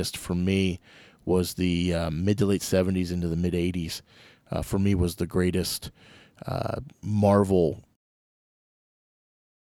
for me was the uh, mid to late 70s into the mid 80s uh, for me was the greatest uh, marvel avengers